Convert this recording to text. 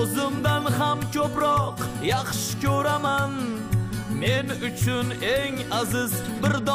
o'zimdan ham ko'proq yaxshi ko'raman men uchun eng aziz bir